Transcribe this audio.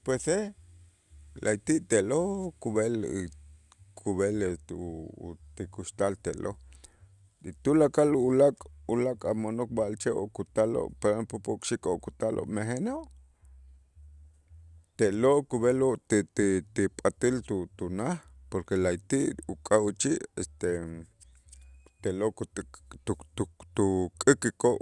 despuese la'ayti' te'lo' kub'el y kub'el etu ti kuxtal te'lo', tulakal ulaak' ulaak' a' mo'nok b'a'alche'oo' kutaloo' popokxik'oo' kutaloo' mejenoo', te'lo' kub'eloo' ti ti ti p'atäl tu- tunaj, porque la'ayti' uka' uchi' este te'lo' tuk'ukikoo'